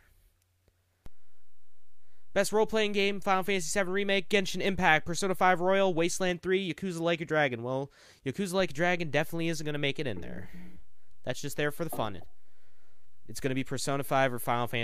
Best role playing game, Final Fantasy VII Remake, Genshin Impact, Persona 5 Royal, Wasteland 3, Yakuza Like a Dragon. Well, Yakuza Like a Dragon definitely isn't going to make it in there. That's just there for the fun. It's going to be Persona 5 or Final Fantasy